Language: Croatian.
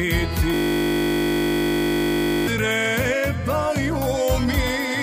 ti trebaju mi